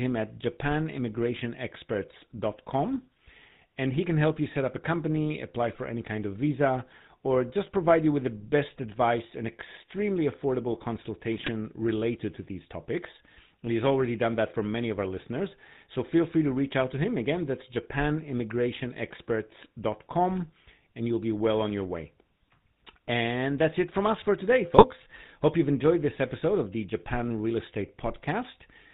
him at japanimmigrationexperts.com and he can help you set up a company, apply for any kind of visa, or just provide you with the best advice and extremely affordable consultation related to these topics. And he's already done that for many of our listeners. So feel free to reach out to him. Again, that's japanimmigrationexperts.com, and you'll be well on your way. And that's it from us for today, folks. Hope you've enjoyed this episode of the Japan Real Estate Podcast.